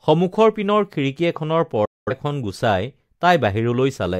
সমুখৰ পিনৰ খিড়িকী এখনৰ পৰ্দা এখন গুচাই তাই বাহিৰলৈ চালে